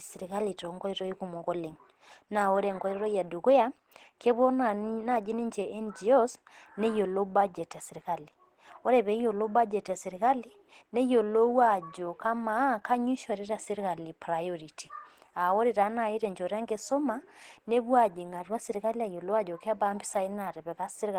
sirkali too nkoitoi kumok oleng. naa ore ene dukuya kepuo naaji nimche NGOs neyiolou budget esirkali ore pee eyiolou. neyiolou aajo amaa kainyioo ishorita sirkali priority aa ore taa naaji tenchoto enkisuma nepuo aayiolou ajo amaa sirkali kebaa mpisai naatipika sirkali